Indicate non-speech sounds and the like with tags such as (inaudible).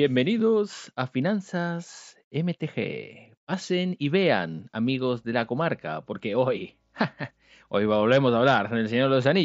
bienvenidos a Finanzas MTG. Pasen y vean, amigos de la comarca, porque hoy, (laughs) hoy volvemos a hablar del Señor de los